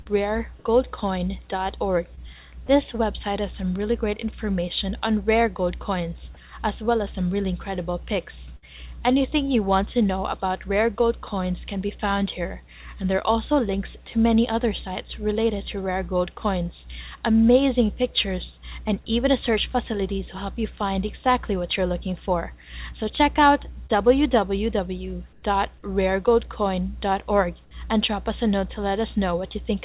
www.raregoldcoin.org. This website has some really great information on rare gold coins, as well as some really incredible pics. Anything you want to know about rare gold coins can be found here, and there are also links to many other sites related to rare gold coins, amazing pictures, and even a search facility to help you find exactly what you're looking for. So check out www.raregoldcoin.org and drop us a note to let us know what you think